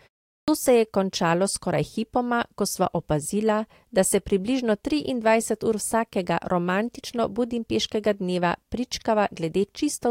To se je končalo skoraj hipoma, ko sva opazila, da se približno triindvajset ur vsakega romantično budimpeškega dneva pričkava glede čisto